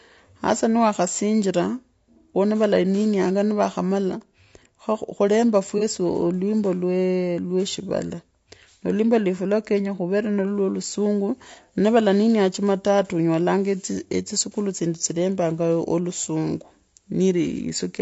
has ani wakha sinjira ooh nwo valaninianga ni va khumala kha khulemba fwasi alwimbo fwee eshivala nee lwimbo lwefu ivaa kenya luveveo fwo lusungu nivala niniyanga jumatatu onyolaa etisukulu tsindi tsrembaanga olusungu niiri musuku